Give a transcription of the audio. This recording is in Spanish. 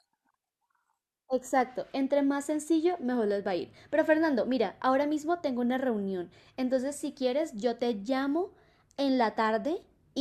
exacto, entre más sencillo, mejor les va a ir. Pero Fernando, mira, ahora mismo tengo una reunión. Entonces, si quieres, yo te llamo en la tarde y